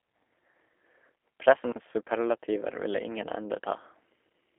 Pressens superlativer ville ingen ende ta.